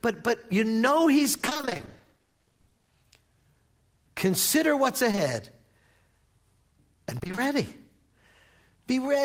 But, but you know he's coming. Consider what's ahead and be ready. Be